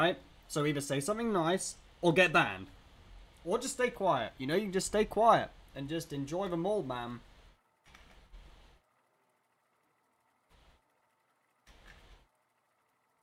So either say something nice or get banned. Or just stay quiet. You know, you just stay quiet and just enjoy the mall, man.